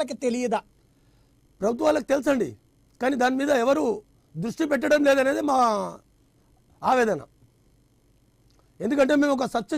తెలియదా ప్రభుత్వాలకు తెలుసండి కానీ దాని మీద ఎవరు దృష్టి పెట్టడం లేదనేది మా ఆవేదన ఎందుకంటే మేము ఒక